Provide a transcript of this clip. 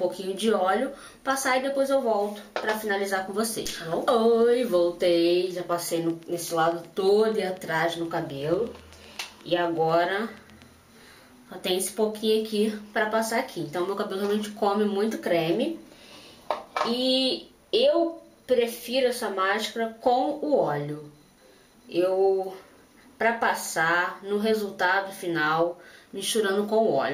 pouquinho de óleo, passar e depois eu volto pra finalizar com vocês, tá bom? Oi, voltei, já passei no, nesse lado todo e atrás no cabelo. E agora só tem esse pouquinho aqui pra passar aqui. Então meu cabelo realmente come muito creme. E eu prefiro essa máscara com o óleo. Eu para passar no resultado final misturando com o óleo.